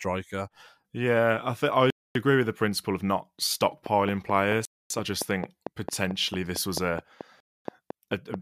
striker. Yeah, I think I agree with the principle of not stockpiling players. I just think potentially this was a a, a, unique